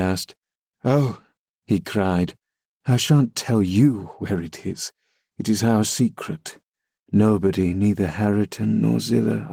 asked. Oh, he cried, I shan't tell you where it is. It is our secret. Nobody, neither Hareton nor Zillah,